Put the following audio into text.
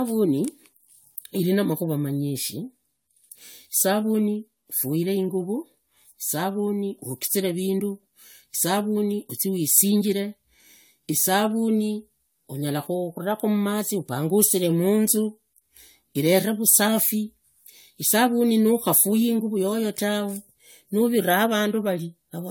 Isavuni irina makhava manyishi, isavuni puiree inguvu, isavuni uogiziree vindu, isavuni uzii uwingiree isavuni unyara khuraa khumazi ubangusire munzu irere vusafi, isavuni nukhafuyi inguvu yoyo tawe, navira wavandu vali vavora